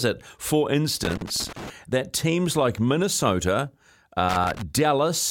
it, for instance, that teams like Minnesota, uh, Dallas,